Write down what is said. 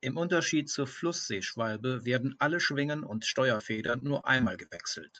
Im Unterschied zur Flussseeschwalbe werden alle Schwingen und Steuerfedern nur einmal gewechselt.